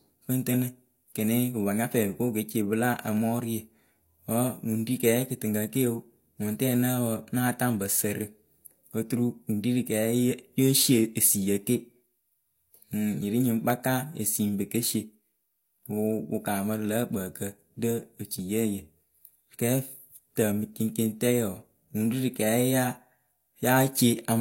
pɨ ŋ tɨnɨ, kini pɨ pa nya fɛɛ pɨ ko pɨ ke ce pɨla amɔɔrɨye. Wǝ́ ŋ rii kɛɛye kɨtɨŋkǝ ke oo ŋʊŋtɛɛ nǝ́ǝ pǝ, náa ta ŋ pǝ sǝrɨ, oturu ŋ ri kɛɛye yée sie esiyǝ ke. Ŋŋ nyi ri nyi ŋ kpaka esii ŋ pe ke sie. ŋ wʊ wɨ kaamɨ rɨ lǝ̌ ǝkpǝǝkǝ lǝ etiyeeyǝ. kɛɛtǝmɨceŋceŋtǝyǝ wɔɔ ŋwɨ ŋ rii rɨ kɛɛ yáa Yáa ce